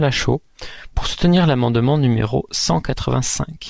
Lachaud, pour soutenir l’amendement numéro cent quatre-vingt-cinq.